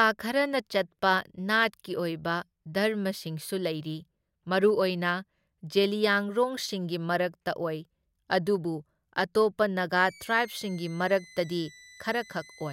ꯈꯔꯅ ꯆꯠꯄ ꯅꯥꯠꯀꯤ ꯑꯣꯏꯕ ꯙꯔꯃꯁꯤꯡꯁꯨ ꯂꯩꯔꯤ, ꯃꯔꯨꯑꯣꯏꯅ ꯖꯦꯂꯤꯌꯥꯡꯔꯣꯡꯁꯤꯡꯒꯤ ꯃꯔꯛꯇ ꯑꯣꯏ ꯑꯗꯨꯕꯨ ꯑꯇꯣꯞꯄ ꯅꯥꯒꯥ ꯇ꯭ꯔꯥꯏꯕꯁꯤꯡꯒꯤ ꯃꯔꯛꯇꯗꯤ ꯈꯔꯈꯛ ꯑꯣꯏ꯫